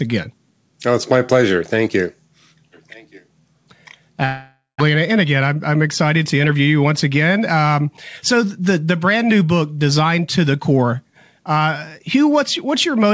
again. Oh, it's my pleasure. Thank you. Thank you. and, and again, I'm I'm excited to interview you once again. Um, so the the brand new book, Designed to the Core, uh, Hugh, what's what's your